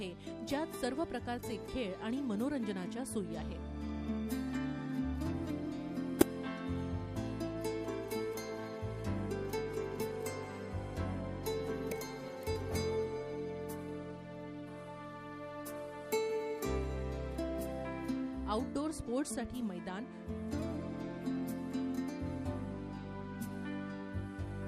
ज्यात सर्व प्रकारचे खेळ आणि मनोरंजनाच्या सोयी आहेत स्पोर्ट्स स्पोर्ट्ससाठी मैदान